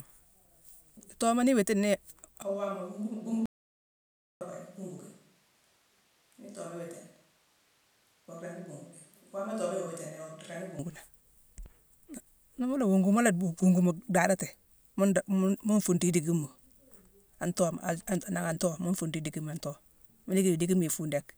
Itooma ni iwiitine-ni awaama-gunguma-gunguma ka-kon-dhockéyi-gungu ki. Nii itooma iwitine, go ringi gungu ki. Waama itooma iwa wiitini, ringi gungu nangh. Ni mo la wungu, mu la buu gunguma dhaadati, mu-do-mu-mu nfuntu idikiima an tooma-an-an-nangha an tooma, mu nfuntu idikima an too. Mu la yick idikima ifuune déck